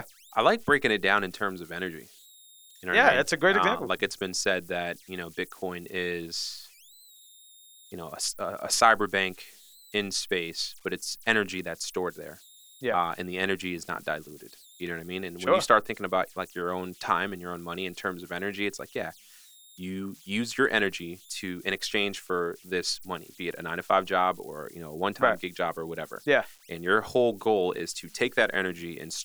i like breaking it down in terms of energy you know yeah I mean? that's a great um, example uh, like it's been said that you know bitcoin is you know a, a, cyber bank in space but it's energy that's stored there yeah uh, and the energy is not diluted you know what I mean? And sure. when you start thinking about like your own time and your own money in terms of energy, it's like, yeah, you use your energy to in exchange for this money, be it a nine to five job or you know a one time right. gig job or whatever. Yeah. And your whole goal is to take that energy and